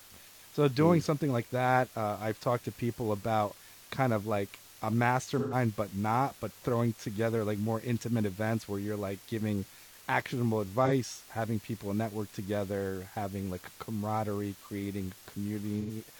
So doing mm. something like that, uh, I've talked to people about kind of like a mastermind, but not, but throwing together like more intimate events where you're like giving actionable advice, having people network together, having like a camaraderie, creating community